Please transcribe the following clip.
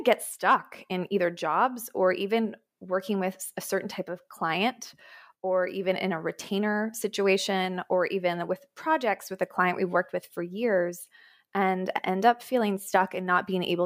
get stuck in either jobs or even working with a certain type of client or even in a retainer situation or even with projects with a client we've worked with for years and end up feeling stuck and not being able